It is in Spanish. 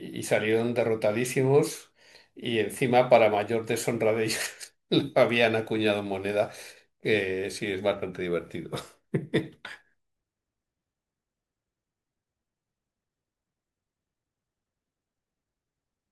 y salieron derrotadísimos y encima para mayor deshonra de ellos le habían acuñado moneda, que sí es bastante divertido.